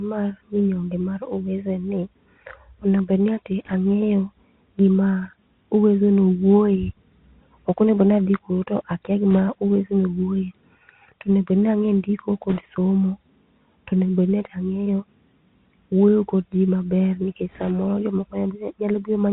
mar minyonge mar uwezo en ni, onego bedni ati ang'eyo gima, Uwezo no wuoye. Ok onego bedni adhi kuro to akia gima Uwezo no wuoye. To onego bedni ang'e ndiko kod somo, tonego bedni ati ang'eyo, wuoyo kod jii maber nikech samoro jomoko nyalo nyalo biro